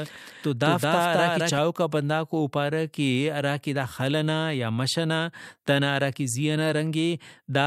۔تو دافتا ہراکہ چاہوکا بندغاکو او پارہ کہ ہراکہ دا خل ئنا یا مش ئنا دانا ہراکہ زی ئنا رنگ اے دا